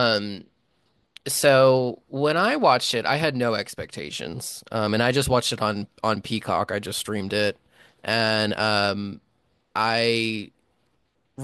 um so when I watched it, I had no expectations. Um and I just watched it on on Peacock. I just streamed it. And um I